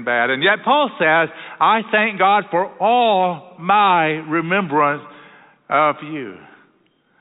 bad. And yet, Paul says, I thank God for all my remembrance of you.